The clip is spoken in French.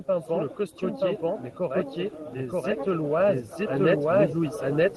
Sous le costume pimpant, coquet, mais correct, des Eteloises, Annette m'éblouissait.